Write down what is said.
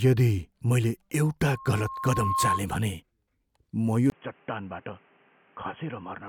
यदि मैले एउटा गलत कदम चालेँ भने, म यो चट्टानबाट खसेर मर्न